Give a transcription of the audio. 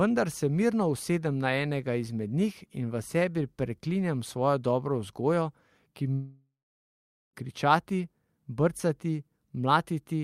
Vendar se mirno usedem na enega izmed njih in v sebi preklinjam svojo dobro vzgojo, ki kričati, brcati, mlatiti